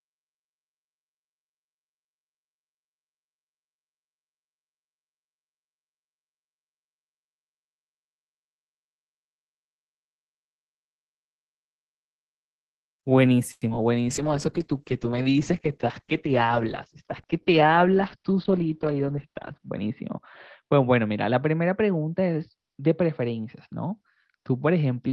Buenísimo, buenísimo. Eso que tú, que tú me dices, que estás que te hablas, estás que te hablas tú solito ahí donde estás. Buenísimo. Pues bueno, mira, la primera pregunta es de preferencias, ¿no? Tú, por ejemplo,